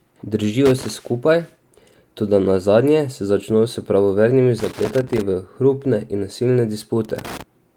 Držijo se skupaj, toda nazadnje se začno s pravovernimi zapletati v hrupne in nasilne dispute.